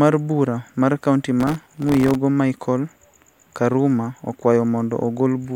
mar bura mar kaonti ma Mwiyogo micheal karuma okwayo mondo ogol